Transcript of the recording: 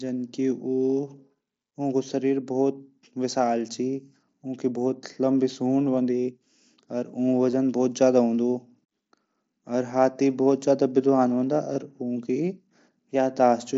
जनकी ऊ ऊंक शरीर बहुत विशाल च ऊकी बहुत लंबी सूंड होदी। ऊक वजन बहुत ज्यादा हूदू। अर हाथी बहुत ज्यादा विद्वान हूंदू। और ऊंकी याददाश्त